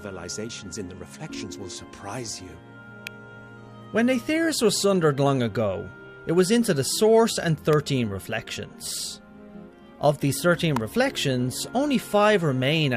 civilizations in the reflections will surprise you. When Etheirys was sundered long ago, it was into the Source and 13 Reflections. Of these 13 reflections, only 5 remain